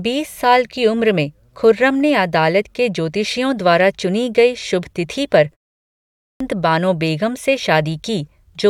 बीस साल की उम्र में, खुर्रम ने अदालत के ज्योतिषियों द्वारा चुनी गई शुभ तिथि पर, बानो बेग़म से शादी की जो